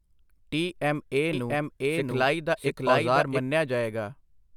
TMA. ਨੂੰ ਸਿਖਲਾਈ ਦਾ ਇੱਕ ਔਜ਼ਾਰ ਮੰਨਿਆ ਜਾਏਗਾ।